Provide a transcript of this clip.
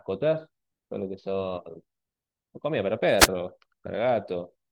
mascotas, todo lo que son Comida para perro, para gato,